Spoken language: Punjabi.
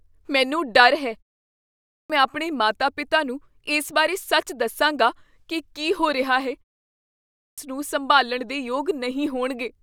ਮੈਨੂੰ ਡਰ ਹੈ ਮੈਂ ਆਪਣੇ ਮਾਤਾ ਪਿਤਾ ਨੂੰ ਇਸ ਬਾਰੇ ਸੱਚ ਦੱਸਾਂਗਾ ਕੀ ਕੀ ਹੋ ਰਿਹਾ ਹੈ, ਨੂੰ ਸੰਭਾਲਣ ਦੇ ਯੋਗ ਨਹੀਂ ਹੋਣਗੇ